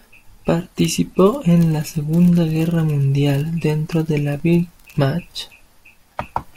Participó en la Segunda Guerra Mundial dentro de la Wehrmacht.